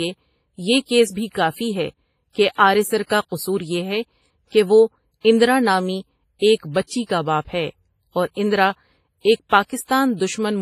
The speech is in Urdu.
یہ کیس بھی کافی ھے کہ آریسر کا قصور یہ ھے کہ وہ اندرا نامی ایک بچی کا باپ ھے اور اندرا ایک پاکستان دشمن